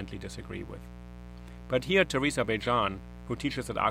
disagree with. But here, Teresa Bejan, who teaches at Oxford